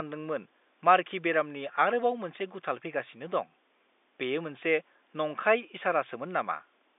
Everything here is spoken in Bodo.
सानदोंमोन मारखि बेरामनि आरोबाव मोनसे गुथाल फैगासिनो दं। बेयो मोनसे नंखाय इसारासोमोन नामा?